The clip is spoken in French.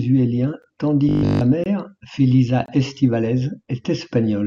vénézuélien, tandis que sa mère, Felisa Estivalez est espagnole.